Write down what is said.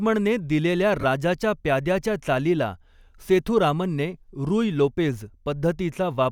लक्ष्मणने दिलेल्या राजाच्या प्याद्याच्या चालीला सेथुरामनने रुय लोपेझ पद्धतीचा वापर